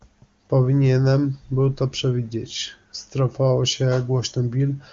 - Powinienem był to przewidzieć - strofował się głośno Bill,